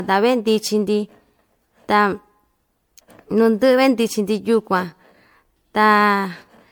te vendichi‑ndi ta nundɨ'ɨ vendichi‑ndi yukuan ta